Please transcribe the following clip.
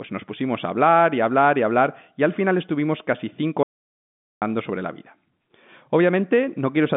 pues nos pusimos a hablar y hablar y hablar y al final estuvimos casi cinco charlando sobre la vida. Obviamente, no quiero